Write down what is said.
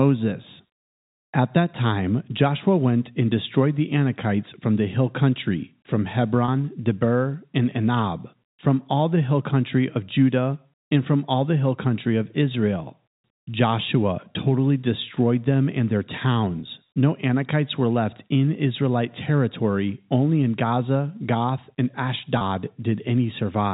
Moses. At that time, Joshua went and destroyed the Anakites from the hill country, from Hebron, Debir, and Anab, from all the hill country of Judah, and from all the hill country of Israel Joshua totally destroyed them and their towns. No Anakites were left in Israelite territory, only in Gaza, Gath, and Ashdod did any survive.